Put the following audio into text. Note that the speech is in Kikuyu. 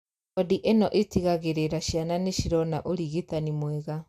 Wondi ĩno ĩtigagĩrĩra ciana nĩcirona ũrigitani mwega